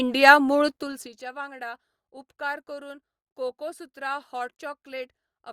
India मूळ तुलसी च्या वांगडा, उपकार करून कोकोसुत्रा हॉट चॉकोलेट,